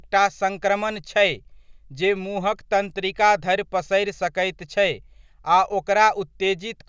एकटा सङ्क्रमण छै, जे मुँहक तन्त्रिका धरि पसरि सकैत छै आ ओकरा उत्तेजित